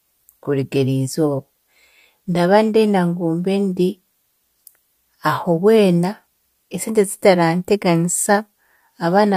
kuruga eriizooba. Ndaba ndenda ngu mbe ndi aho weena, esente zitaranteganisa, abaana